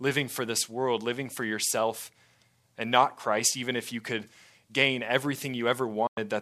living for this world, living for yourself and not Christ, even if you could gain everything you ever wanted that